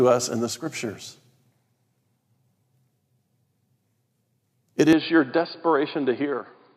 us in the scriptures. It is your desperation to hear,